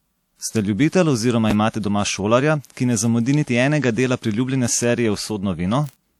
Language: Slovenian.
Ste ljubitelj oziroma imate doma šolarja, ki ne zamudi niti enega dela priljubljene serije Usodno vino?